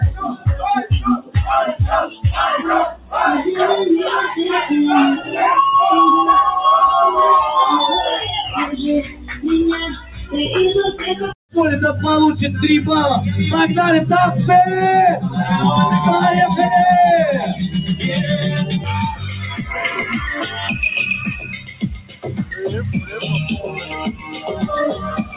Этот получит три балла. Погнали, танцы! Поехали!